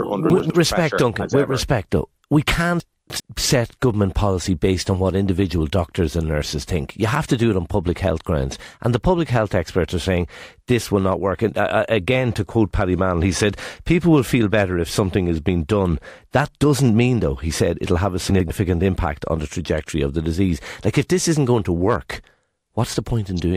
under with respect, pressure Duncan. with ever. respect, though, we can't set government policy based on what individual doctors and nurses think. You have to do it on public health grounds. And the public health experts are saying this will not work. And uh, uh, again, to quote Paddy Mallon, he said, People will feel better if something has been done. That doesn't mean, though, he said, it'll have a significant impact on the trajectory of the disease. Like, if this isn't going to work, what's the point in doing